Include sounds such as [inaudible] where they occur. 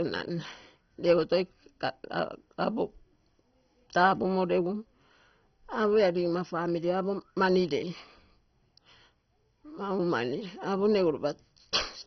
nannaai ree otoi oi tapumaregu apo ia lionma family mani rei. Mau mani apo nne ogo [noise] lopa